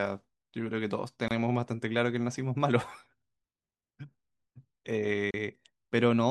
sea, yo creo que todos tenemos bastante claro que nacimos malos. Eh, pero no,